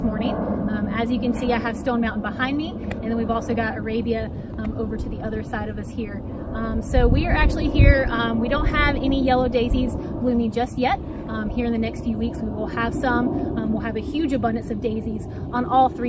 morning. Um, as you can see, I have Stone Mountain behind me, and then we've also got Arabia um, over to the other side of us here. Um, so we are actually here. Um, we don't have any yellow daisies blooming just yet. Um, here in the next few weeks, we will have some. Um, we'll have a huge abundance of daisies on all three